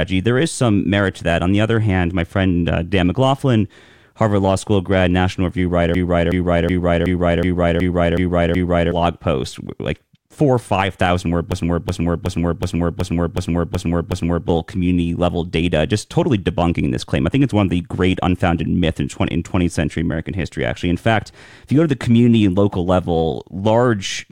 There is some merit to that. On the other hand, my friend uh, Dan McLaughlin Harvard Law School grad, National Review writer, blog post, like four or 5,000 word local community level data, just totally debunking this claim. I think it's one of the great unfounded myths in, 20, in 20th century American history, actually. In fact, if you go to the community and local level, large